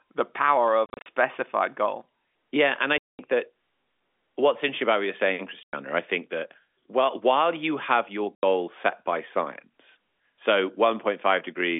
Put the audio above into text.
the power of a specified goal. Yeah, and I think that what's interesting about what you're saying, Christiana, I think that well, while you have your goal set by science, so 1.5 degrees